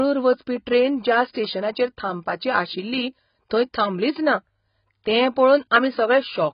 वचपी ट्रेन ज्या स्टेशनाचेर थांबपाची आशिल्ली थंय थांबलीच ना, तें पळोवन आमी सगळें